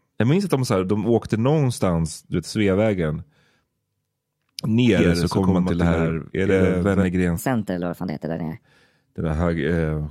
jag minns att de, så här, de åkte någonstans, du vet Sveavägen. Ner så kommer man till det här, är det Wennergren Center eller vad fan det heter där nere? Den där hög, eh,